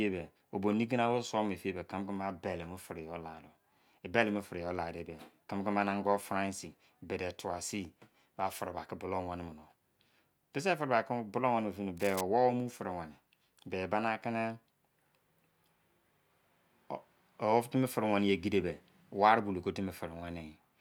be, obo nigina o suo mo efiye be, kimi-kimi, ba beli mu firi yo̱ la do. E beli mu firi yoo la de bia, kimi-kimi mini ango frain sin. Bide tua sin ba firi be aki bulou weni mo no. Bisi firi aki bulou weni me sin. Be owou o mu firi weni. Be bana kini o wo timi firi weni yi egede be, wari-bulou ko timi firi weni yi.